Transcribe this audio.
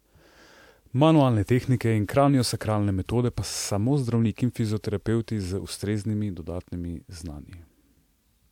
Manualne tehnike in kraniosakralne metode pa samo zdravniki in fizioterapevti z ustreznimi dodatnimi znanji.